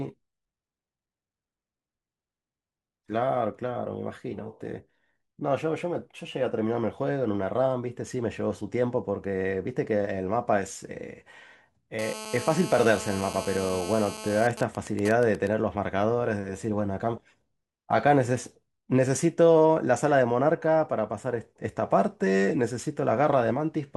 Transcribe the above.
Claro, claro, me imagino. Usted... No, yo, yo, me- yo llegué a terminarme el juego en una RAM, viste, sí, me llevó su tiempo porque viste que el mapa es... eh, eh, es fácil perderse en el mapa, pero bueno, te da esta facilidad de tener los marcadores, de decir, bueno, acá Acá neces- necesito la sala de Monarca para pasar est- esta parte, necesito la garra de Mantis